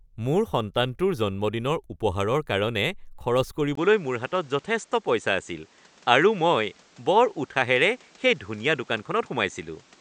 মোৰ সন্তানটোৰ জন্মদিনৰ উপহাৰৰ কাৰণে খৰচ কৰিবলৈ মোৰ হাতত যথেষ্ট পইচা আছিল আৰু মই বৰ উৎসাহেৰে সেই ধুনীয়া দোকানখনত সোমাইছিলোঁ।